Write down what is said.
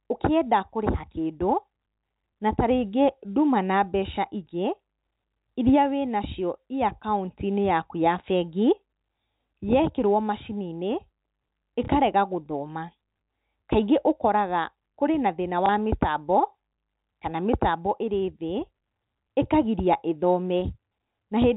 ũkĩenda kũrĩha kĩndũ na ta rĩngĩ nduma na mbeca ingĩ, iria wĩnacio i akaũnti-inĩ yaku ya bengi yekĩrwo macini-inĩ ekarega gũthoma. Kaingĩ ũkoraga kũrĩ na thĩna wa mĩtambo kana mĩtambo ĩrĩ thĩ ĩkagiria ĩthome na hĩndĩ